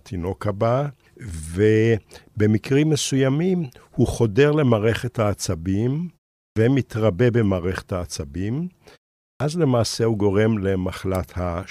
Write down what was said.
לתינוק הבא, ובמקרים מסוימים הוא חודר למערכת העצבים ומתרבה במערכת העצבים, ואז למעשה הוא גורם למחלת